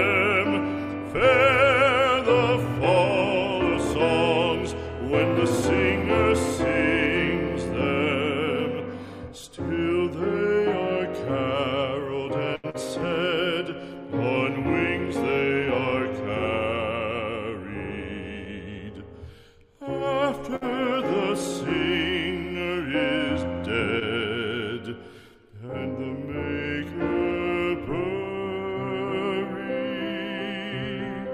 them. Fair the fall of songs when the singer sings. and the maker buried.